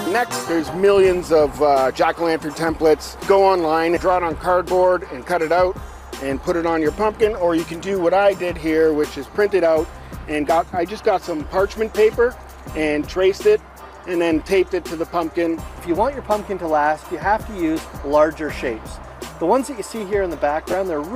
Next, there's millions of uh, jack-o'-lantern templates. Go online, draw it on cardboard and cut it out and put it on your pumpkin, or you can do what I did here, which is print it out and got, I just got some parchment paper and traced it and then taped it to the pumpkin. If you want your pumpkin to last, you have to use larger shapes. The ones that you see here in the background, they're